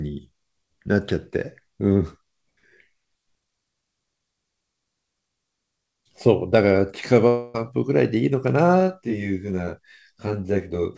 になっちゃって。うん。そう、だから近場散歩ぐらいでいいのかなっていうふうな感じだけど、